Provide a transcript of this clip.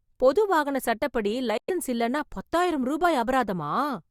பொது வாகன சட்டப்படி, லைசன்ஸ் இல்லனா பத்தாயிரம் ரூபாய் அபராதமா ?